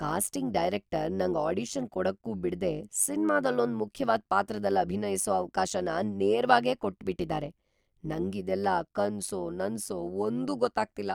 Casting director ನಂಗ್‌ audition ಕೊಡಕ್ಕೂ ಬಿಡ್ದೇ ಸಿನ್ಮಾದಲ್ಲೊಂದ್‌ ಮುಖ್ಯವಾದ್‌ ಪಾತ್ರದಲ್ಲ್‌ ಅಭಿನಯ್ಸೋ ಅವ್ಕಾಶನ ನೇರವಾಗೇ ಕೊಟ್ಬಿಟಿದಾರೆ! ನಂಗಿದೆಲ್ಲ ಕನ್ಸೋ ನನ್ಸೋ ಒಂದೂ ಗೊತ್ತಾಗ್ತಿಲ್ಲ!